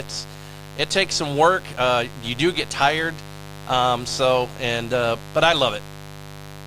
it's it takes some work. Uh, you do get tired. Um, so and uh, but I love it.